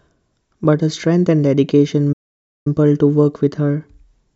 but her strength and dedication simple to work with her